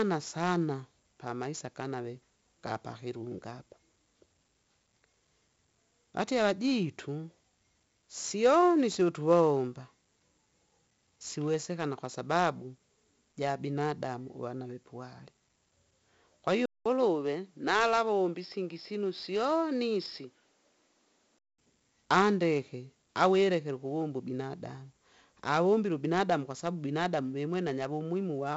sana, pa maisa ganave, gapahilungapa. Ati ya vajitu, siyoni sutuvomba, siwesekana kwa sababu, ja binadamu wanawipuwale. Kwaiyo unguluvi, nalawumbi singi sinu syoni si, andehe, awirehele kuwumbu binadamu. awumbilu binadamu kwa sabu binadamu vemwena nya muhimu